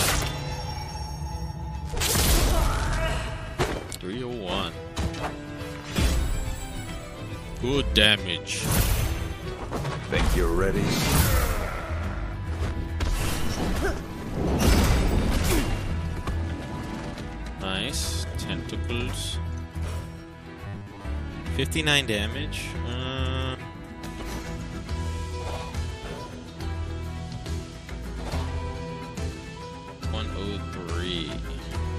damage. Think you're ready? Nice. Tentacles. 59 damage.